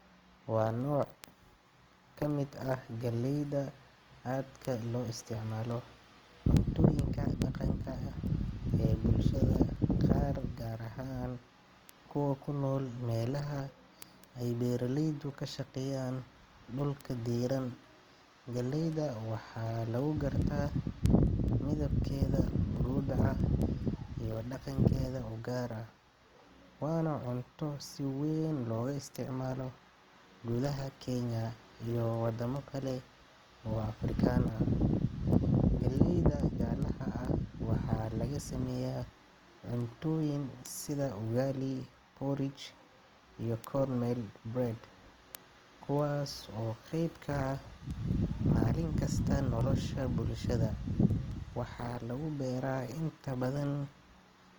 wa noc kamid aah galleyda aadka lo isticmalo cuntoyinka dhaqanka aah ee bulshada qar ahan kuwa kunool melaha e beraleyda ka shaqeyan dhulka deran galleyda waxa lagu garta midabkeda hurudka iyo dhaqenkeda garka wana cunto si nweyn loga isticmalo kudaha Kenya iyo wadamo bnadan o African ah galleyda jaalaha aah waxa laga sameya cuntoyin sida (ugali) ( porrdige) iyo (cornel bread)i kuwas o qwyb ka aha malinkasta nolosha bulshada waxa lagu bera inta badan